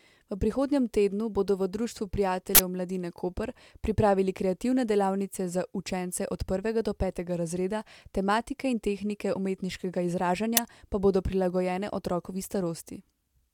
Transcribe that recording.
V prihodnjem tednu bodo v Društvu prijateljev mladine Koper pripravili kreativne delavnice za učence od prvega do petega razreda, tematike in tehnike umetniškega izražanja pa bodo prilagojene otrokovi starosti.